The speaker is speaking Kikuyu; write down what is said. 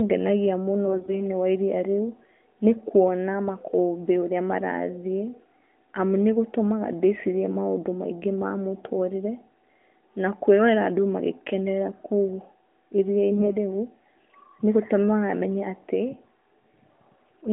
ũngenagia mũno thĩ~inĩ wa iria rĩu nĩ kuona makumbĩ ũrĩa marathiĩ. Amu nĩ gũtũmaga ndĩcirie maũndũ maingĩ ma mũtũrĩre. Na kũĩrorera andũ magĩkenerera kũu iria~inĩ rĩu nĩ gũtũmaga menye atĩ